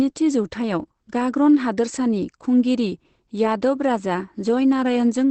जिस्निथि जौथायाव गाग्रन हादोरसानि खुंगिरि यादभ राजा जय नारायणजों